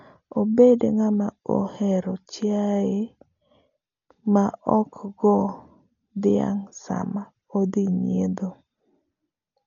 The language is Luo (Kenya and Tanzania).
obed ng’ama ohero chiae ma okgo dhiang’ sama odhi nyiedho.